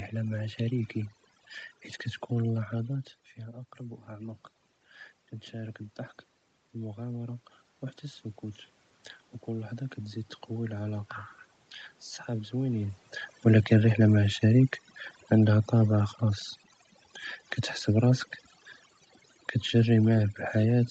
פְּרִחְלַה מַע שְרִיקִי חִית כַּאתְכוּן לַחְצַאת פִיהַא אַקְרַב וְאַעְמַק، כּנְתְשַארֶכּ אֶדְּדַחְכּ וְאַלְמֻעַ'אמַרַה וְחַתַּא אֶסְּכּוּת וּכֻל וְחְדַה כִּתְזִיד תְּקַוִּי אלְעַלַאקַה, אֶצְּחַאבּ זוִוִינִין וּלַכִּן רִחְלַה מַע שְרִיק עִנְדַהא טַאבַּע חַ'אס، כִּתְחַס בְּרַאסֶכּ כִּתְגְ'רִי מַעַא בִּחְיַאתֶכּ